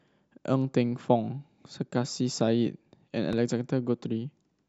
Ng Teng Fong Sarkasi Said and Alexander Guthrie